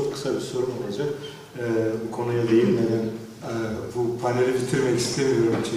çok kısa bir sorum olacak. Ee, bu konuya değinmeden e, bu paneli bitirmek istemiyorum